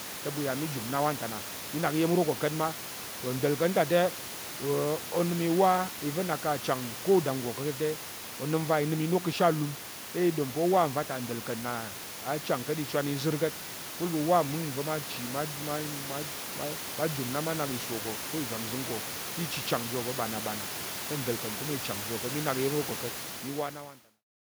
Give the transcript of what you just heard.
te ɓu ya mi jum na wan ta na, mi nak iya̱m ro ko ka̱t ma toh nɗa̱lka̱n ta te onəm i wa iya̱m va̱ nak kang chang, onəm va inəm inok ka̱̱ she alum te i ɗom pa̱ o wa nɗa̱lka̱n ta ka̱kul pa̱ achwan ìzər ka̱t, ɓu wa mung va̱ ma chi, mma jum na ma nak iso ko te nchichang jiwo pa̱ ɓanaɓana te nɗa̱lka̱n jiwo te i chang jiwo ka̱t mi ak iya̱m ro ko ka̱t mi wa na wanta pa̱